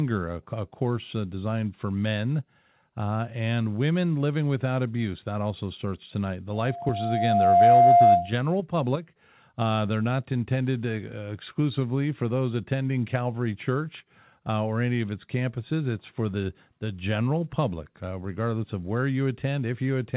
Anger, a, a course designed for men. Uh, and Women Living Without Abuse. That also starts tonight. The life courses, again, they're available to the general public. Uh, they're not intended to, uh, exclusively for those attending Calvary Church uh, or any of its campuses. It's for the, the general public, uh, regardless of where you attend, if you